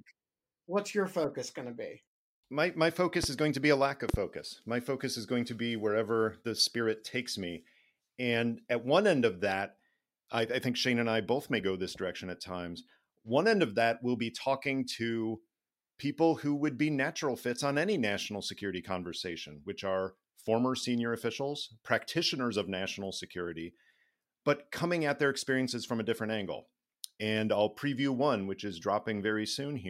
What's your focus going to be? My my focus is going to be a lack of focus. My focus is going to be wherever the spirit takes me, and at one end of that, I, I think Shane and I both may go this direction at times. One end of that will be talking to people who would be natural fits on any national security conversation, which are former senior officials, practitioners of national security, but coming at their experiences from a different angle and I'll preview one, which is dropping very soon